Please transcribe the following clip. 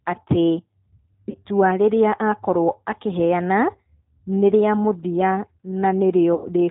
atĩ itua rĩrĩa akorwo akĩheana nĩ rĩa mũthia na nĩrĩo